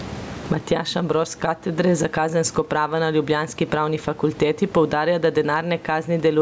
Matjaž Ambrož s katedre za kazensko pravo na ljubljanski pravni fakulteti poudarja, da denarne kazni